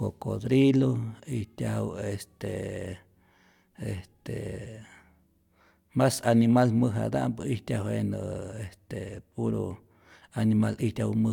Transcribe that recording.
cocodrilo, ijtyaju estee estee mas animal mäjata'mpä, ijtyaju jenää este puro animal ijtyajupä